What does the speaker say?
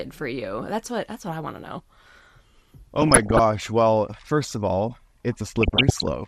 for you? That's what that's what I want to know. Oh my gosh. Well, first of all, it's a slippery slope.